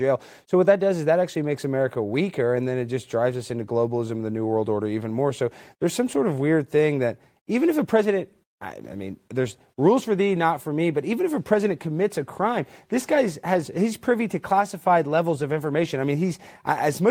jail. So what that does is that actually makes America weaker, and then it just drives us into globalism, the New World Order, even more. So there's some sort of weird thing that even if a president I, I mean, there's rules for thee, not for me. But even if a president commits a crime, this guy has he's privy to classified levels of information. I mean, he's as much